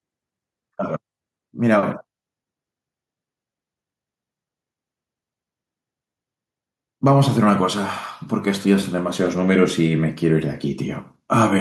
Claro. Mira, Vamos a hacer una cosa, porque esto ya son demasiados números y me quiero ir de aquí, tío. A